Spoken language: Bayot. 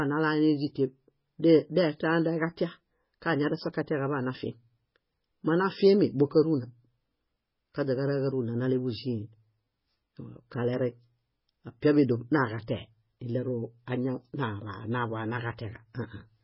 nalae níźitieb, detã dae ġatia, kañarẽ sokatia kaḃa nifieŋ. Monafiemi bóo káruna kaźaġara ġáruna náleḃuĵiẽhe. Kalereŋ, apiaḃedoṗ naġatee, ileru añaw nara naḃa naġateġa ãã,